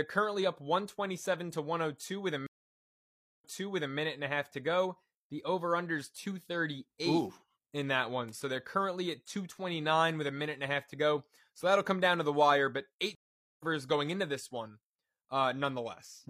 currently up 127 to 102 with a minute and a half to go. The over under is 238 in that one. So they're currently at 229 with a minute and a half to go. So that'll come down to the wire, but eight overs going into this one uh, nonetheless.